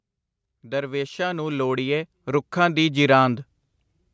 ਦਰਵੇਸ਼ਾਂ ਨੂੰ ਲੋੜੀਏ , ਰੁੱਖਾਂ ਦੀ ਜੀਰਾਂਦ .